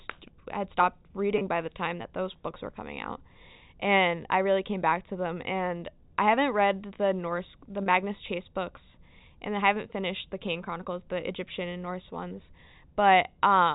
had stopped reading by the time that those books were coming out. And I really came back to them and I haven't read the Norse the Magnus Chase books and I haven't finished the Kane Chronicles, the Egyptian and Norse ones. But um